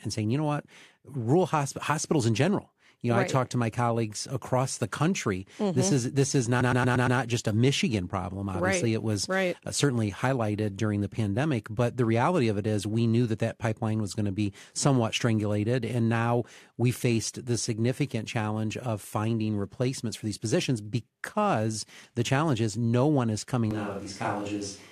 and saying, you know what, rural hosp- hospitals in general you know, right. I talk to my colleagues across the country. Mm-hmm. This is this is not just a Michigan problem. Obviously, right. it was right. uh, certainly highlighted during the pandemic. But the reality of it is, we knew that that pipeline was going to be somewhat strangulated, and now we faced the significant challenge of finding replacements for these positions because the challenge is no one is coming out of these colleges